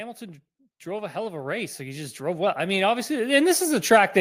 Hamilton drove a hell of a race. Like he just drove well. I mean, obviously, and this is a track that he's